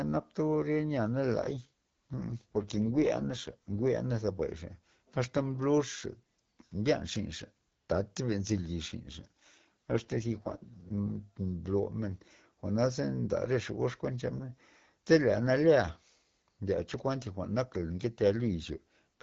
nak taor yia lay porke jwi'la naxa njwi'la tap gay xa asta mbluzxa mbyan xinxa tata ben nzy li xinxa asta zi jwa'n mblomen jwa'na ze nda re xa gox kuent tyz lea nalea lea chokuan jwa'n nakla nketea lo izyo